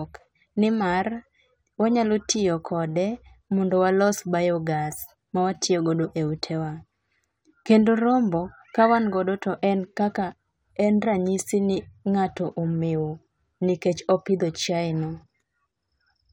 nimar wanyalo tiyo kode mondo walos bayogas ma watiyo go e ute wa. Kendo rombo ka wan godo to en kaka en ranyisi ni ng'ato omew nikech opidho chiaye ni.